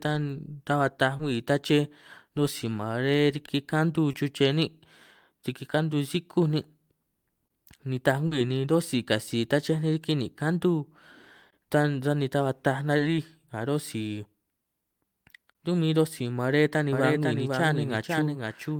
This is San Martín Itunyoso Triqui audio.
ta ba taaj ngwii tachej rosi mare riki kantu chuche niꞌ riki kantu sikúj niꞌ, ni taaj ngwi ni dosi katsi tachej nej riki ninꞌ kantu, sani ta ba taaj narij nga rosi runꞌ min dosi mare ta, ni ba ngwii ni cha ninj nga chuj ni utaꞌ